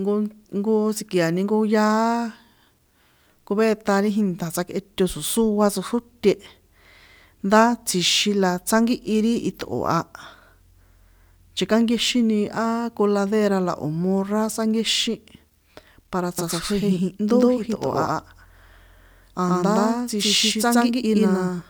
nko, nko tsi̱kiani nko yaá, cubeta ri jìnṭa̱ tso̱sóa tsoxróte, ndá tsjixin la tsánkíhi ri iṭꞌo̱ a, xikankiéxini a coladera la o̱ morra tsánkiĕxín, para tsaxrje ihndó jiṭꞌo̱ a, a̱ndá tsixin tsánkíhi na,